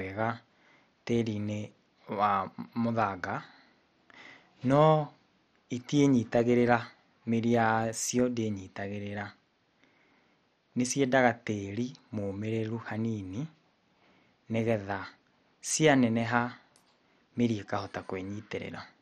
wega tĩri-inĩ wa mũthanga, no itiĩnyitagĩrĩra, mĩri yacio ndĩnyitagĩrĩra. Nĩ ciendaga tĩri mũmĩrĩru hanini, nĩgetha cianeneha, mĩri ĩkahota kwĩnyitĩrĩra